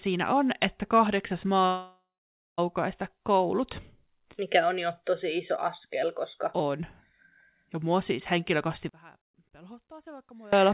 siinä on, että 8. aukaista koulut. Mikä on jo tosi iso askel, koska... On ja mua siis henkilökohtaisesti vähän pelottaa se, vaikka mulla ei